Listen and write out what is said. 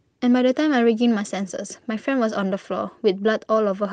and by the time I regained my senses my friend was on the floor with blood all over her